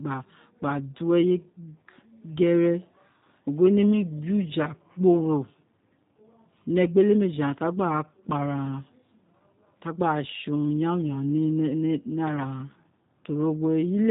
gba do eye gere gin o nemi gbe uja kporo ni egbele mejí aghan ti a gba kpa ara ghan ti o agba son oma yanwu yamou ni ara ghan teri ogho eyi